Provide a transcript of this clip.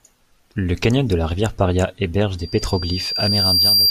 La canyon de la rivière Paria héberge des pétroglyphes amérindiens datant